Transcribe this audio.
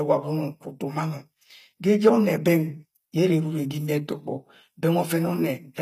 wawe unons ugwo utu ma no. Ga eje onne beng, ye ere eru ure ga imi etogbo, bens oven onne